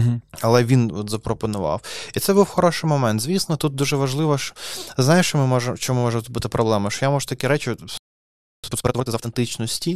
Угу. Але він от запропонував. І це був хороший момент. Звісно, тут дуже важливо, що знаєш, що ми можемо, чому може бути проблема? Що я можу такі речі перетворити з автентичності